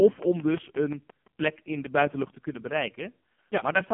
Of om dus een plek in de buitenlucht te kunnen bereiken. Ja. Maar daar staat